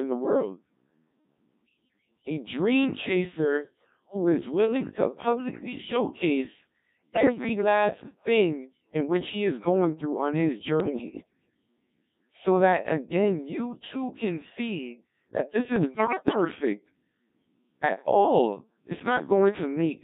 in the world. A dream chaser who is willing to publicly showcase every last thing in which he is going through on his journey so that again you too can see that this is not perfect at all it's not going to make